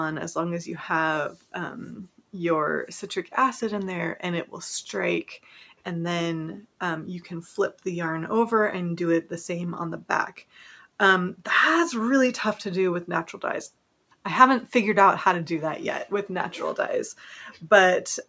on as long as you have um, your citric acid in there and it will strike and then um, you can flip the yarn over and do it the same on the back. Um, that's really tough to do with natural dyes. I haven't figured out how to do that yet with natural dyes, but